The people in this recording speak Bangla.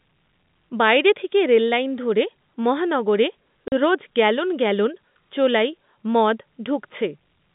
বাইরে থেকে রেললাইন ধরে মহানগরে, রোজ, গ্যালন গ্যালন চোলাই মদ ঢুকছে